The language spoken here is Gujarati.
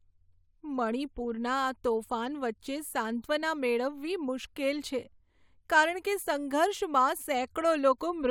મણિપુરના આ તોફાન વચ્ચે સાંત્વના મેળવવી મુશ્કેલ છે કારણ કે સંઘર્ષમાં સેંકડો લોકો